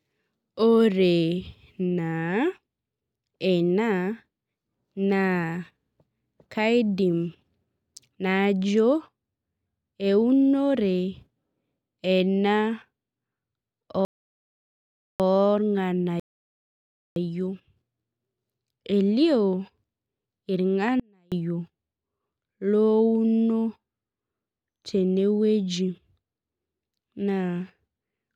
Ore naa ena naa kaidim najo eunore ena oong'anayio elio ilng'anayio loouno tene wueji naa